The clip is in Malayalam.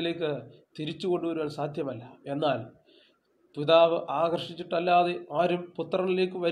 തിരിച്ചു കൊണ്ടുവരുവാൻ സാധ്യമല്ല എന്നാൽ പിതാവ് ആകർഷിച്ചിട്ടല്ലാതെ ആരും പുത്രനിലേക്ക്